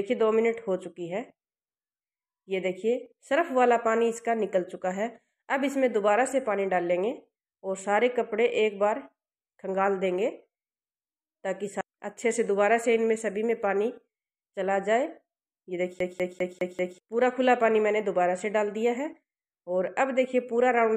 देखिए दो मिनट हो चुकी है ये देखिए सर्फ वाला पानी इसका निकल चुका है अब इसमें दोबारा से पानी डाल लेंगे और सारे कपड़े एक बार खंगाल देंगे ताकि अच्छे से दोबारा से इनमें सभी में पानी चला जाए ये देखिए पूरा खुला पानी मैंने दोबारा से डाल दिया है और अब देखिए पूरा राउंड